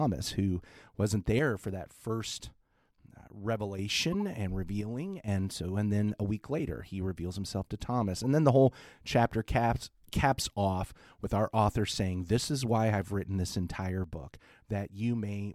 Thomas, who wasn't there for that first uh, revelation and revealing and so and then a week later he reveals himself to thomas and then the whole chapter caps caps off with our author saying this is why i've written this entire book that you may